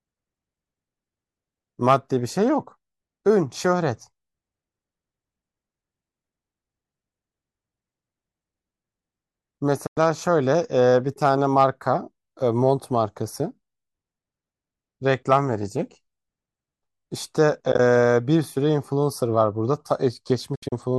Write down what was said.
maddi bir şey yok. Ün, şöhret. Mesela şöyle e, bir tane marka, e, mont markası. reklam verecek. İşte eee, bir sürü influencer var burada. Ta- e, geçmiş